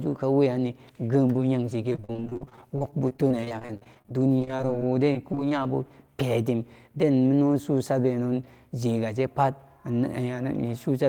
weyanni gembu yanshi gegi bumbu wogbu tunen yagem duniyaro woden bu pedim deno sugabenen jega jepat